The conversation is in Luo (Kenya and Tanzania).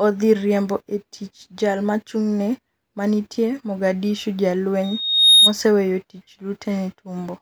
odhi riembo e tich jal mochung'ne manitie Mogadishu jalweny moseweyo tich Luteni Tumbo